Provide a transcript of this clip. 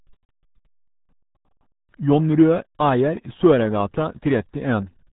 Jon Rød eier Søregata 31.